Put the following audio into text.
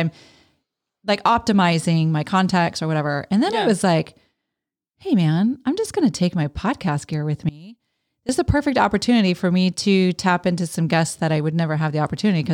I'm like optimizing my contacts or whatever. And then yeah. it was like, hey man, I'm just going to take my podcast gear with me this is a perfect opportunity for me to tap into some guests that I would never have the opportunity because